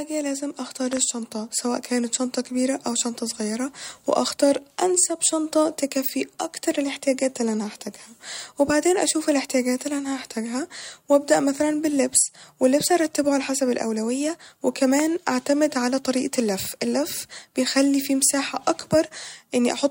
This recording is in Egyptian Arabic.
حاجة لازم اختار الشنطة سواء كانت شنطة كبيرة او شنطة صغيرة واختار انسب شنطة تكفي اكتر الاحتياجات الل انا هحتاجها ، وبعدين اشوف الاحتياجات الل انا هحتاجها وابدأ مثلا باللبس ، واللبس ارتبه على حسب الاولوية وكمان اعتمد على طريقة اللف ، اللف بيخلي في مساحة اكبر اني احط